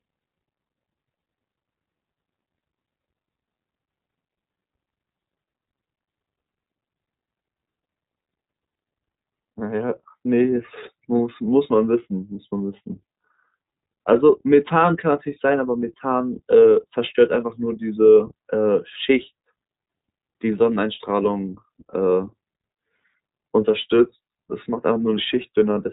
Naja, nee, muss, muss man wissen, muss man wissen. Also Methan kann natürlich sein, aber Methan äh, zerstört einfach nur diese äh, Schicht, die Sonneneinstrahlung äh, unterstützt. Das macht einfach nur die Schicht dünner,